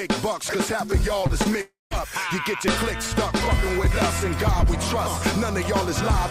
big bucks, cause half of y'all is mixed up. You get your click stuck, fucking with us, and God we trust. None of y'all is live